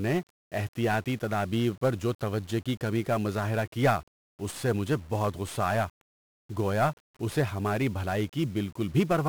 نے احتیاطی تدابیر پر جو توجہ کی کمی کا مظاہرہ کیا اس سے مجھے بہت غصہ آیا۔ گویا اسے ہماری بھلائی کی بالکل بھی پرواہ